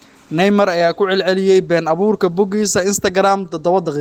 Neymar ayaa ku celceliyay been abuurka bogiisa Instagram todobo